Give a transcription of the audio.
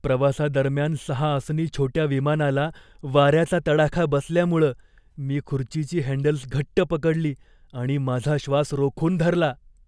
प्रवासादरम्यान सहा आसनी छोट्या विमानाला वाऱ्याचा तडाखा बसल्यामुळं मी खुर्चीची हँडल्स घट्ट पकडली आणि माझा श्वास रोखून धरला.